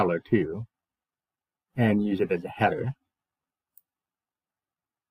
color to and use it as a header.